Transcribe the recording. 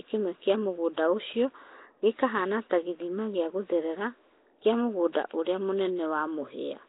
kĩmwe kĩa mũgũnda ũcio gĩkahaana ta gĩthima gĩa gũtherera kĩa mũgũnda ũrĩa mĩnene wa mũhĩa.